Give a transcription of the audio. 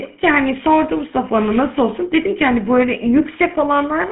ki hani sordu Mustafa'nın nasıl olsun? Dedim ki hani böyle yüksek olanlar